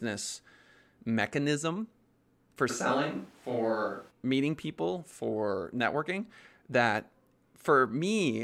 business mechanism for selling, for meeting people, for networking that for me